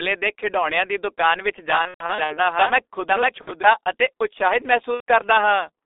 ਦੇ ਖਿਡੌਣਿਆਂ ਦੀ ਦੁਕਾਨ ਵਿੱਚ ਜਾਂਦਾ ਹਾਂ ਤਾਂ ਮੈਂ ਖੁਦ ਨੂੰ ਛੋਟਾ ਅਤੇ ਉਤਸ਼ਾਹਿਤ ਮਹਿਸੂਸ ਕਰਦਾ ਹਾਂ!